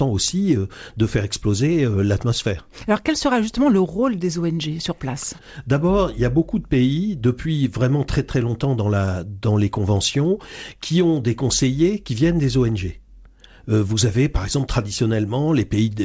aussi de faire exploser l'atmosphère. Alors quel sera justement le rôle des ONG sur place D'abord, il y a beaucoup de pays, depuis vraiment très très longtemps dans, la, dans les conventions, qui ont des conseillers qui viennent des ONG. Euh, vous avez par exemple traditionnellement les pays,